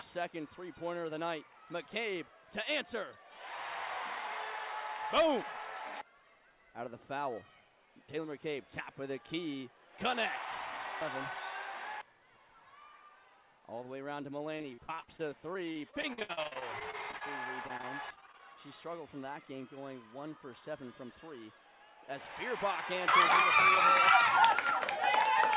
second three pointer of the night. McCabe to answer. Boom! Out of the foul. Taylor McCabe, top of the key, connects. Seven. All the way around to Mulaney. Pops a three. Bingo! Three rebounds. She struggled from that game, going one for seven from three. As Feuerbach answers